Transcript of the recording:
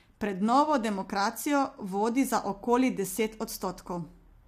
Pred Novo demokracijo vodi za okoli deset odstotkov.